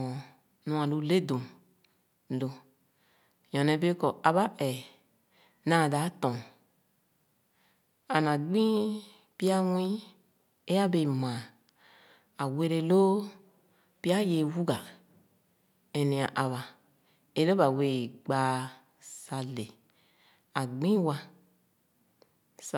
nu ālu ledum lō nyorne bēē kɔ aba èè naa dāp tɔɔn and a gbi pya nwii é abēē māā. Ā werelōō pya ye wuga, ēnea aba è wa bēē gbaa sah le, Ā gbi